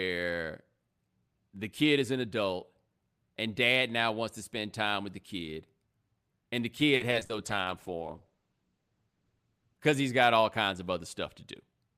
where the kid is an adult and dad now wants to spend time with the kid and the kid has no time for him because he's got all kinds of other stuff to do,